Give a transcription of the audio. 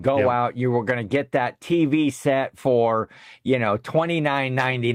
go yep. out, you were going to get that TV set for, you know, $29.99